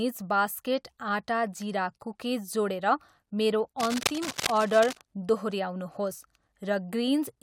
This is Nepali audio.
बास्केट आटा जिरा कुकिज जोडेर मेरो अन्तिम अर्डर दोहोऱ्याउनुहोस् र ग्रिन्ज